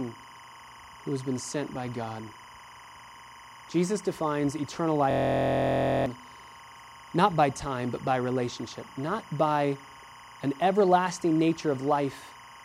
who has been sent by God. Jesus defines eternal life not by time, but by relationship, not by an everlasting nature of life